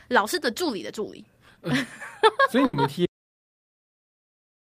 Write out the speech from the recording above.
老师的助理的助理。所以你们 T 一